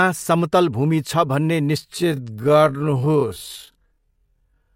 समतल भूमि छ भन्ने निश्चित गर्नुहोस्,